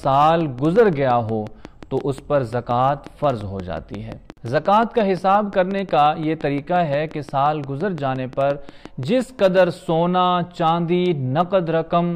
साल गुजर गया हो तो उस पर ज़क़़त फ़र्ज हो जाती है ज़क़़त का हिसाब करने का ये तरीका है कि साल गुजर जाने पर जिस कदर सोना चांदी नकद रकम